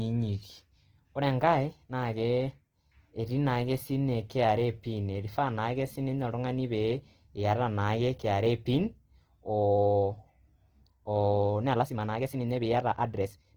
kunyinyik .ore enkae etii naake sinye KRA pin eifaa naake oltungani pee iyata KRA pin oo oo naa lasima naake si piata address.